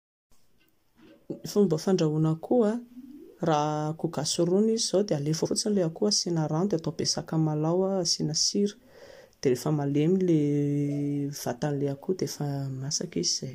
Ny fomba fandrahoana akoho, raha akoho gasy rony izy izao dia alefa fotsiny ilay akoho asiana rano dia hatao be sakamalaho, asiana sira dia rehefa malemy ilay vatan'ilay akoho dia efa masaka izy izay